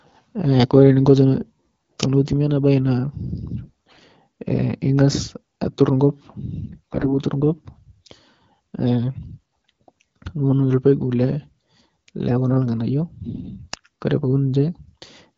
Kore neikoni tenetumi ana bae naa en'gas atur nkop Kore pitur nkop niun lpegu lee Kuna lng'anayuo Kore piun ninye